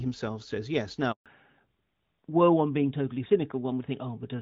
himself says yes. Now, were one being totally cynical, one would think, oh, but does